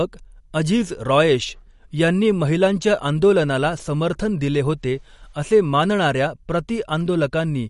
अझीझ रॉयेश यांनी महिलांच्या आंदोलनाला समर्थन दिले होते असे मानणाऱ्या प्रतिआंदोलकांनी